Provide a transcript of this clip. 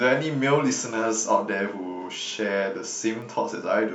there any male listeners out there who share the same thoughts as I do